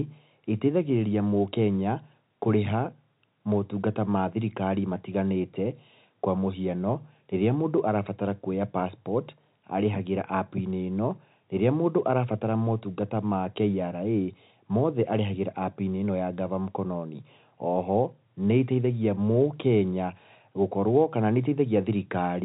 ĩteithagĩrĩria mũkenya kũrĩha motungata ma thirikari matiganĩte, kwa mũhiano, rĩrĩa mũndũ arabatara kwoya passport, arĩhagira app-inĩ ĩno, rĩrĩa mũndũ arabatara motungata ma KRA, mothe arĩhagĩra app-inĩ ĩno ya gava mkononi. Oho, nĩĩteithagia mũkenya gũkorwo kana nĩĩteithagia thirikari